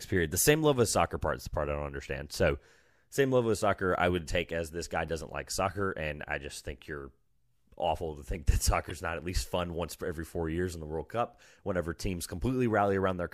period. The same love as soccer part is the part I don't understand. So same level of soccer I would take as this guy doesn't like soccer, and I just think you're awful to think that soccer's not at least fun once for every four years in the World Cup. Whenever teams completely rally around their